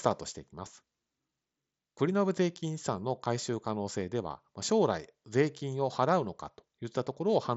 タートしていきます。ノブ税金資産の回収可能性では、将来税金を払うのかといったところを判